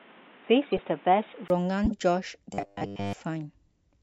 this is the best Rogan Josh that I can find